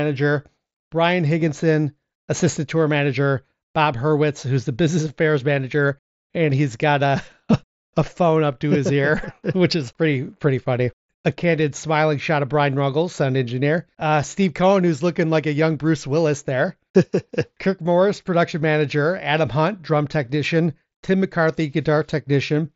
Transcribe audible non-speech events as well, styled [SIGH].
manager, Brian Higginson, assistant tour manager, Bob Hurwitz, who's the business affairs manager, and he's got a [LAUGHS] a phone up to his ear, [LAUGHS] which is pretty pretty funny a candid, smiling shot of Brian Ruggles, sound engineer. Uh, Steve Cohen, who's looking like a young Bruce Willis there. [LAUGHS] Kirk Morris, production manager. Adam Hunt, drum technician. Tim McCarthy, guitar technician.